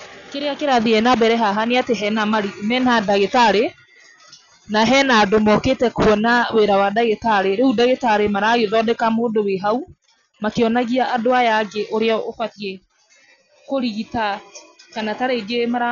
Kĩrĩa kĩrathiĩ na mbere haha nĩ atĩ hena mandagĩtarĩ na hena andũ mokĩte kwona wĩra wa ndagĩtarĩ, rĩu ndagĩtarĩ maragĩthondeka mũndũ ũrĩ hau, makĩonagia andũ aya angĩ ũrĩa ũbatie kũrigita kana ta rĩngĩ